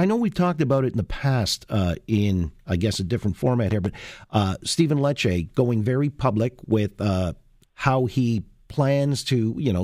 I know we've talked about it in the past uh, in, I guess, a different format here, but uh, Stephen Lecce going very public with uh, how he plans to, you know,